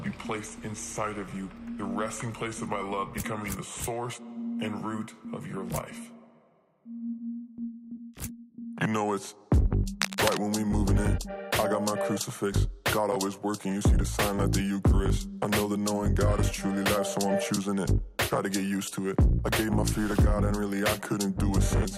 be placed inside of you, the resting place of my love, becoming the source and root of your life. You know it's right when we moving in. I got my crucifix. God always working, you see the sign at the Eucharist. I know that knowing God is truly life, so I'm choosing it. Try to get used to it. I gave my fear to God, and really I couldn't do it since